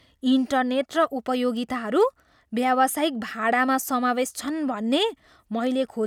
internet र उपयोगिताहरू व्यावसायिक भाडामा समावेस छन् भन्ने मैले